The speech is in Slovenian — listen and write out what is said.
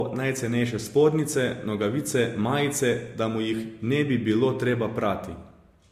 najcenejše spodnjice, nogavice, majice, da mu jih ne bi bilo treba prati.